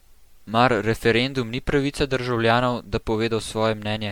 Mar referendum ni pravica državljanov, da povedo svoje mnenje?